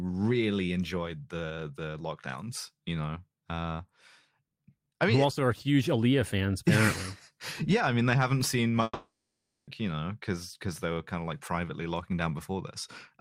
really enjoyed the the lockdowns you know uh I mean, who also are huge Aaliyah fans, apparently. yeah, I mean, they haven't seen much you know, because because they were kind of like privately locking down before this.